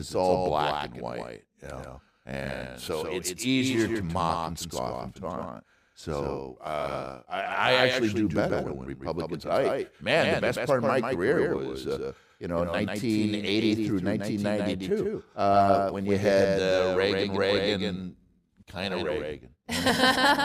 it's all black and white, you know. And so it's easier to mock and scoff and taunt. So uh, I, I, actually do better when Republicans. I man, the best part of my career was uh, you know 1980 through 1992 uh, when you had uh, Reagan, Reagan, kind of Reagan.